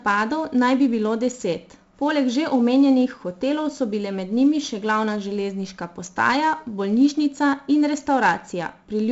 napadov naj bi bilo deset, poleg že omenjenih hotelov so bile med njimi še glavna železniška postaja, bolnišnica in restavracija,